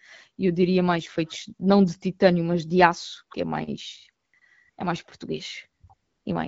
e eu diria mais feitos não de titânio, mas de aço, que é mais, é mais português e